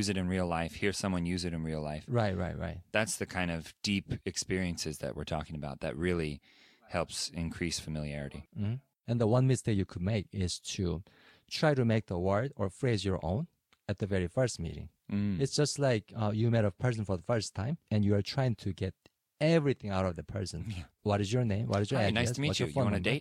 it in real life. Hear someone use it in real life. Right, right, right. That's the kind of deep experiences that we're talking about. That really helps increase familiarity. Mm-hmm. And the one mistake you could make is to try to make the word or phrase your own at the very first meeting. Mm. It's just like uh, you met a person for the first time and you are trying to get everything out of the person. Yeah. What is your name? What is your Hi, address? Nice to meet What's you. You want a date?